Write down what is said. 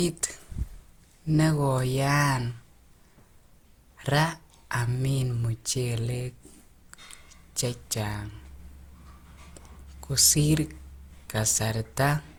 kit nekoyaan Ra Amin muchelek chechang kosir kasarta